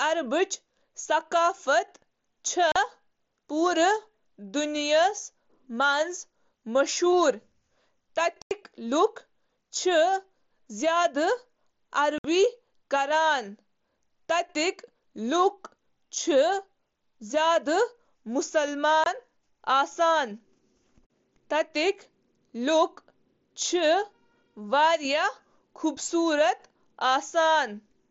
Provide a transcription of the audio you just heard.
عربٕچ ثقافتی ترتیب چھِ عرب تہٕ اسلٲمی ثقافت سۭتۍ واریاہ متٲثر۔ معاشرٕ چُھ عام طورس پیٹھ گہری مذہبی، قدامت پسند، روایتی تہٕ خاندانس پیٹھ مبنی۔ واریاہ رویہٕ تہٕ روایتہٕ چِھ صدیو پران، یم عرب تہذیب تہٕ اسلٲمی ورثہٕ سۭتۍ ماخوذ چِھ۔